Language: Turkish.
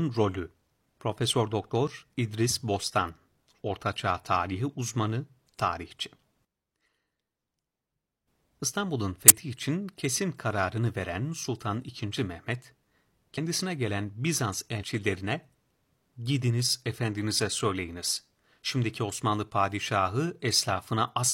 rolü. Profesör Doktor İdris Bostan, Ortaçağ tarihi uzmanı, tarihçi. İstanbul'un fethi için kesin kararını veren Sultan II. Mehmet, kendisine gelen Bizans elçilerine "Gidiniz efendinize söyleyiniz. Şimdiki Osmanlı padişahı eslafına